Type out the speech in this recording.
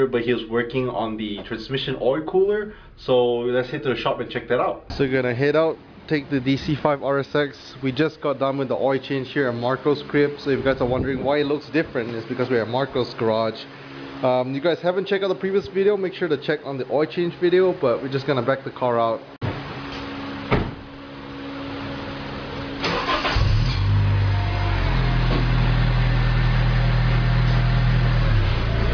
but he was working on the transmission oil cooler. So let's head to the shop and check that out. So gonna head out take the DC5 RSX. We just got done with the oil change here at Marco's crib. So if you guys are wondering why it looks different, it's because we're at Marco's garage. Um, you guys haven't checked out the previous video, make sure to check on the oil change video. But we're just gonna back the car out